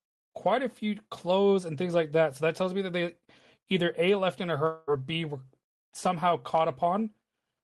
quite a few clothes and things like that. So that tells me that they either a left in a hurry or b were somehow caught upon